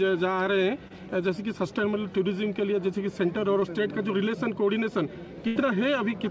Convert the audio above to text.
जा रहे हैं जैसे कि सस्टेनेबल टूरिज्म के लिए जैसे कि सेंटर और स्टेट का जो रिलेशन कोऑर्डिनेशन कितना है अभी